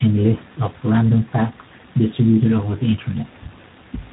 in lists of "Random Facts" distributed over the Internet.